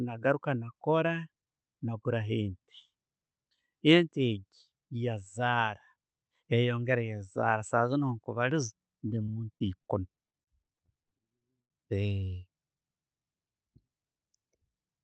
nagaruka nakoora naguraho ente. Ente egyo yaazala, yongela yaazala. Saha ziino nkubaaliiza, ndi mu'nte ekuumi.